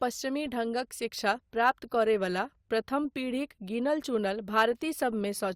पश्चिमी ढङ्गक शिक्षा प्राप्त करय वला प्रथम पीढ़ीक गिनल चुनल भारतीसबमे सँ